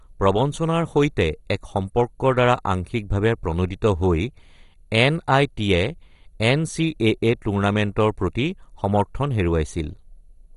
প্ৰৱঞ্চনাৰ সৈতে এক সম্পৰ্কৰ দ্বাৰা আংশিকভাৱে প্ৰণোদিত হৈ, এন.আই.টি.-য়ে এন.চি.এ.এ. টুৰ্ণামেণ্টৰ প্ৰতি সমৰ্থন হেৰুৱাইছিল।